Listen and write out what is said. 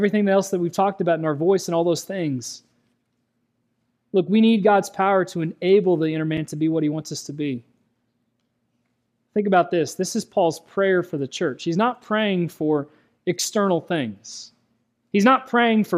everything else that we've talked about in our voice and all those things. Look, we need God's power to enable the inner man to be what he wants us to be. Think about this. This is Paul's prayer for the church. He's not praying for external things, he's not praying for